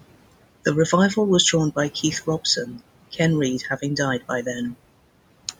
The revival was drawn by Keith Robson, Ken Reid having died by then.